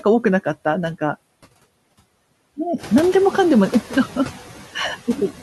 か多くなかったなんか、ね、なんでもかんでも、ね、